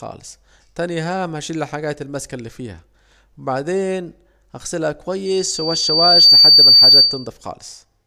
خالص، تاني هاام هشيل الحاجات الي ماسكة الي فيها، وبعدين هغسلها كويس شواش شواش لحد ما تنضف خالص